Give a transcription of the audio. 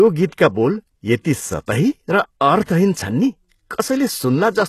गीतका बोल यति सतही र अर्थहीन छन् नि कसैले सुन्ला